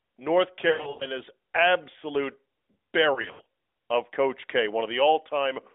North Carolina's absolute burial of Coach K, one of the all time